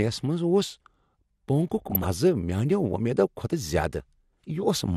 Masses منٛز اوس پونگلک مزٕ میانیو وۄمیدو کھۄتہٕ زیادٕ۔ یِہ اوس